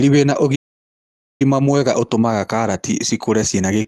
wĩna ũgima mwega ũtũmaga karati cikũre cinagĩkĩro